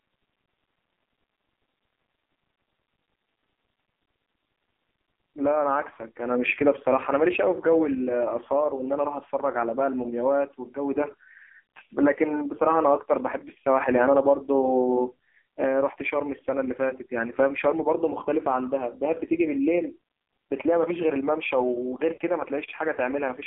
لا أنا عكسك أنا مش كده بصراحة أنا ماليش قوي في جو الآثار وإن أنا أروح أتفرج على بقى المومياوات والجو ده لكن بصراحة أنا أكتر بحب السواحل يعني أنا برضو آه، رحت شرم السنة اللي فاتت يعني فاهم شرم برضو مختلفة عن دهب دهب بتيجي بالليل بتلاقي مفيش غير الممشى وغير كده ما تلاقيش حاجة تعملها مفيش